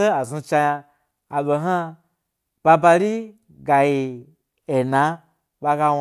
aznu cha yna, a be hna. Bababari yayi ena ɓaga